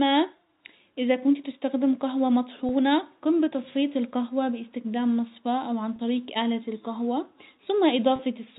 اذا كنت تستخدم قهوة مطحونة قم بتصفية القهوة باستخدام مصفى او عن طريق الة القهوة، ثم اضافة